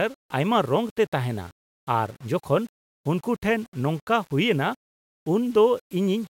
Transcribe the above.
ᱟᱭᱢᱟ ᱨᱚᱝᱛᱮ ᱛᱟᱦᱮᱱᱟ ᱟᱨ ᱡᱚᱠᱷᱚᱱ ᱩᱱᱠᱩ ᱴᱷᱮᱱ ᱱᱚᱝᱠᱟ ᱦᱩᱭᱮᱱᱟ ᱩᱱᱫᱚ ᱤᱧᱤᱧ